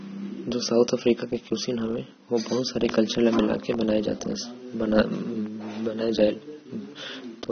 दक्षिण अफ्रीका के पाक शैली ह। बहुते सारा सभ्यता ल मिलाये के बनाल जाथे। डच फ्रेंच अउ मलेशिया से मिलल।